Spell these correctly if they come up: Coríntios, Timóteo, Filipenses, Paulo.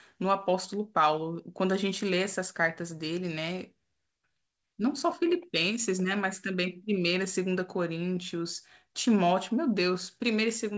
no apóstolo Paulo. Quando a gente lê essas cartas dele, né? Não só Filipenses, né? Mas também Primeira Segunda Coríntios, Timóteo, meu Deus, Primeira e Segunda